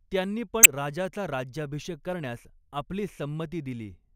त्यांनी पण राजाचा राज्याभिषेक करण्यास आपली संमति दिली.